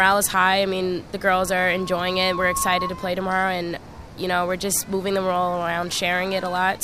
is high. I mean, the girls are enjoying it. We're excited to play tomorrow, and you know, we're just moving the ball around, sharing it a lot.